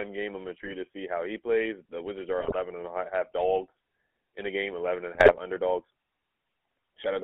game. I'm intrigued to see how he plays. The Wizards are 11 and a half dogs in the game, 11 and a half underdogs. Shout out